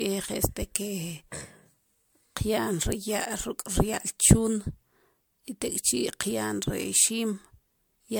este ke qya'n ri ya' ruk' ry'al chuun i tek'chi qya'n ri ixiim ya